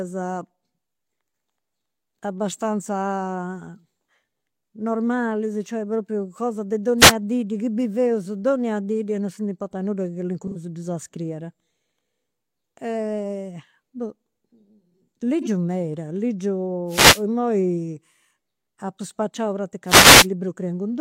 abastanza normalis, cioè propriu cosas de donna dì, chi biveus donnia dì e non si ndi portat nudda chi calincunu si ddas scriere. Boh. Ligiu meda, ligiu, imoi apu spacciau praticamenti i' liburus chi tengu in